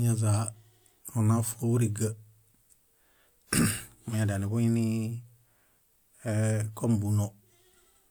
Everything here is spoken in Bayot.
muñaźa ónaofuon, ġúriga, moñadianuḃuini ee- kom búno.